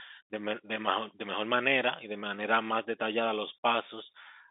de, me- de majo- de mejor manera y de manera más detallada los pasos